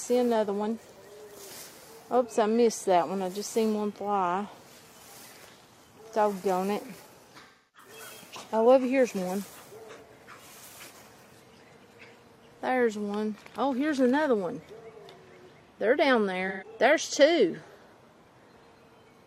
see another one. Oops, I missed that one. I just seen one fly. Doggone it. Oh, over here's one. There's one. Oh, here's another one. They're down there. There's two.